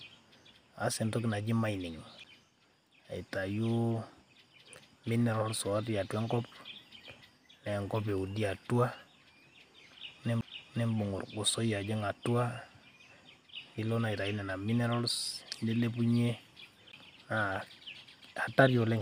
aas entoki naji mining aitayu minerals otii atua enkop neenkop eudi atua nimbung orgosoi ajing atua nilo naa aitai nena minerals nilepunyie naa hatari oleng